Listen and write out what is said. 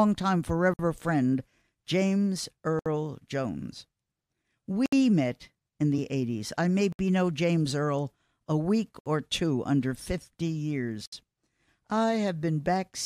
longtime forever friend, James Earl Jones. We met in the 80s. I maybe know James Earl a week or two under 50 years. I have been